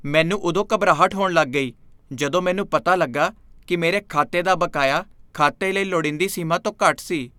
ਮੈਨੂੰ ਉਦੋਂ ਘਬਰਾਹਟ ਹੋਣ ਲੱਗ ਗਈ ਜਦੋਂ ਮੈਨੂੰ ਪਤਾ ਲੱਗਾ ਕਿ ਮੇਰੇ ਖਾਤੇ ਦਾ ਬਕਾਇਆ ਖਾਤੇ ਲਈ ਲੋੜੀਦੀ ਸੀਮਾ ਤੋਂ ਘੱਟ ਸੀ।